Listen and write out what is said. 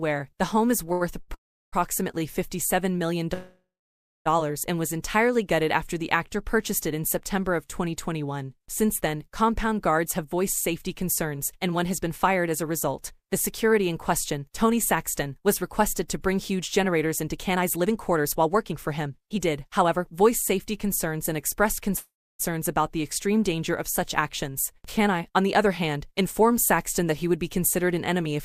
unaware, the home is worth approximately $57 million and was entirely gutted after the actor purchased it in September of 2021. Since then, compound guards have voiced safety concerns, and one has been fired as a result. The security in question, Tony Saxon, was requested to bring huge generators into Kanye's living quarters while working for him. He did, however, voice safety concerns and expressed concerns about the extreme danger of such actions. Kanye, on the other hand, informed Saxon that he would be considered an enemy if